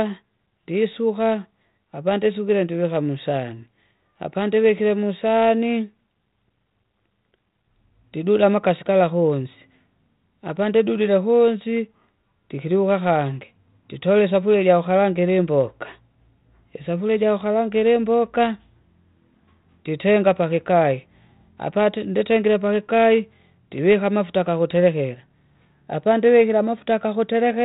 ndisuka, apandisukile ndivika musahani, apandivikile musani. Ndiduda amakasi kala kuwunsi apandidudila kuwunsi, ndikiluka kangi nditole isefuria ijakukalangira imboka! isefuria jakukarangira imboka, nditenga pakikai. apati nditengire pakikai, ndivika amafuta kakuterekera, apandivikire amafuta kakuterekera.